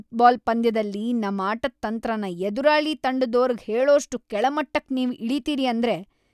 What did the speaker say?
football ಪಂದ್ಯದಲ್ಲಿ ನಮ್ ಆಟದ್ ತಂತ್ರನ ಎದುರಾಳಿ ತಂಡದೋರ್ಗ್ ಹೇಳೋಷ್ಟ್‌ ಕೆಳಮಟ್ಟಕ್‌ ನೀವ್ ಇಳಿತೀರಿ ಅಂದ್ರೆ